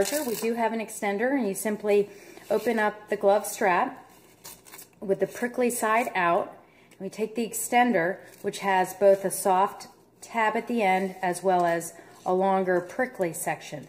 we do have an extender, and you simply open up the glove strap with the prickly side out, and we take the extender, which has both a soft tab at the end as well as a longer prickly section.